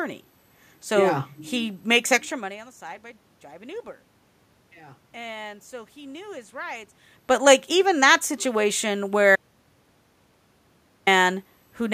So yeah. he makes extra money on the side by driving Uber. Yeah. And so he knew his rights, but like even that situation where man who